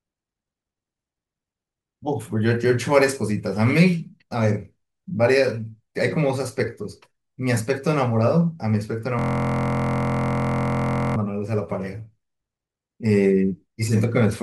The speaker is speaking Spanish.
Uf, pues yo, yo he hecho varias cositas. A mí, a ver, varias, hay como dos aspectos. Mi aspecto enamorado, a mi aspecto enamorado manuales a la pareja. Eh, y siento que me